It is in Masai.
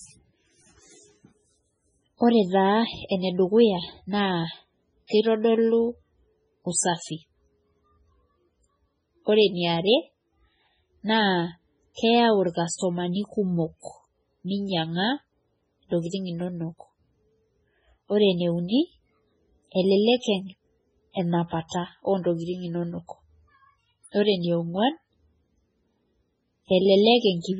Ore taa ene dukuya naa kitodolu usafi. ore eniare, naa keyau ilkastomani kumok minyianga ntokitin inonok. ore eneiuni, elelek enapata oo ntokitin inonok. ore enionguan, elelek